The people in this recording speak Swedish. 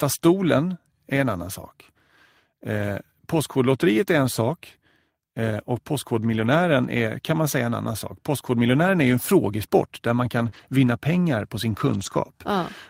stolen är en annan sak. Eh, Postkodlotteriet är en sak eh, och Postkodmiljonären är, kan man säga, en annan sak. Postkodmiljonären är ju en frågesport där man kan vinna pengar på sin kunskap. Ah.